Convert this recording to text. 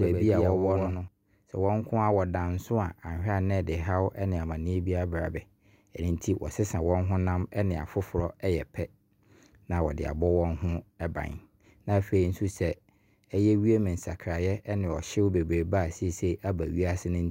sɛ baabi a bɛwɔ no, bɛ nkoaa bɛda nso a, ɛyɛ a na ɛde haw ne amanneɛ bi brɛ bɛ. Ɛnti wɔsesa wɔn honam ɛne afoforɔ ɛyɛ pɛ na wɔde abɔ bɛho ban Na afei nso, sɛ wiem nsakraeɛ ɛne ɔhyew bebreebe a seisie aba wiase nti